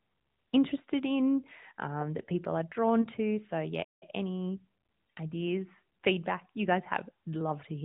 interested in, um, that people are drawn to. So, yeah, any ideas, feedback you guys have, love to